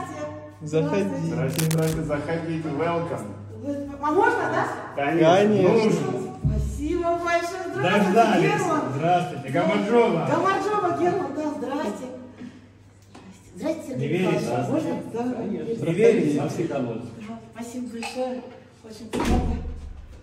Заходите. Здрасте, здрасте, заходите. Welcome. А можно, да? Конечно. Конечно. Дождались. Герман. Здравствуйте. Гамаджова. Гамаджова Герман, да, здрасте. Здрасте, Сергей Не верите? Можно? Да, конечно. Не верите? Вам всегда можно. Спасибо большое. Очень приятно.